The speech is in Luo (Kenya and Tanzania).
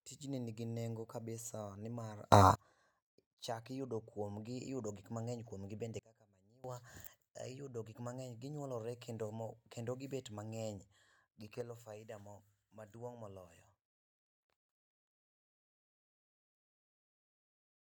Tijni nigi nengo kabisa nimar um chak iyudo kuom gi, iyudo gik mangeny kuom gi bende kaka manyiwa, iyudo gik mang'eny ginyuolore kendo kendo gibet mang'eny. Gikelo faida maduong' moloyo